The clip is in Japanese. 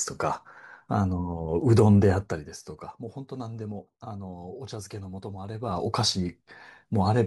すとか、あの、うどんであったりですとか、もう本当何でも、あの、お茶漬けの素もあれば、お菓子もあれ